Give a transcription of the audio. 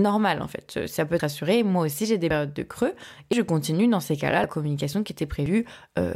normal, en fait. Ça peut rassurer. Moi aussi, j'ai des périodes de creux et je continue, dans ces cas-là, la communication qui était prévue. Euh,